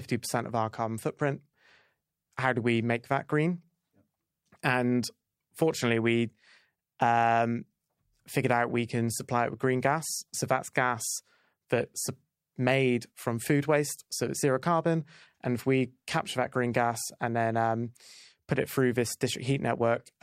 50% of our carbon footprint. How do we make that green? And fortunately, we um, figured out we can supply it with green gas. So that's gas that's made from food waste, so it's zero carbon. And if we capture that green gas and then um, put it through this district heat network.